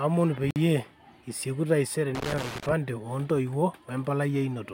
kaomonu peyie isieku taisere niyau enkipande oo ntoiwuo we mbalai e inoto